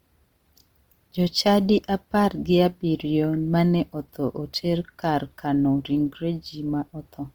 Jochadi apar gi abiriyo mane otho oter kar kano ringre ji ma otho.